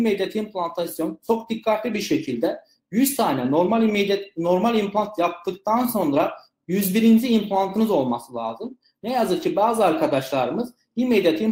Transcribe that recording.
İmmediate implantasyon çok dikkatli bir şekilde 100 tane normal immediate, normal implant yaptıktan sonra 101. implantınız olması lazım. Ne yazık ki bazı arkadaşlarımız immediate